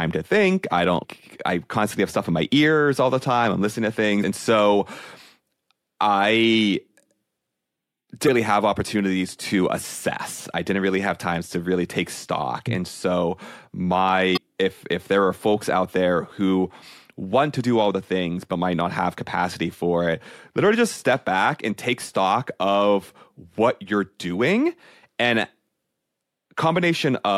to think. I don't like, I constantly have stuff in my ears all the time. I'm listening to things. And so I didn't really have opportunities to assess. I didn't really have times to really take stock. And so my, if, if there are folks out there who, want to do all the things but might not have capacity for it literally just step back and take stock of what you're doing and combination